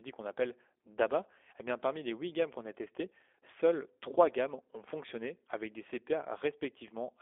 dit qu'on appelle DABA, eh bien parmi les 8 gammes qu'on a testées, seules 3 gammes ont fonctionné avec des CPA respectivement